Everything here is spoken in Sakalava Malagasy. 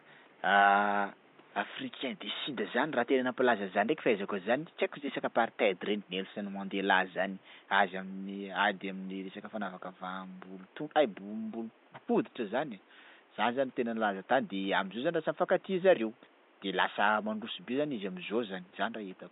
Eoa, africains du sud zany raha tena nampahalaza zany ndraiky fahaizako an'zany tsy haiko resaka Apartheid reny Nelson Mandela zany. Azy amin'ny ady amin'ny resaka fanavakavaham-boloto- ay bol- bolon-koditra zany e, zany zany tena nalaza tany de am'zao zany lasa mifankatia zareo de lasa mandroso be zany izy am'zao zany, zany raha hitako.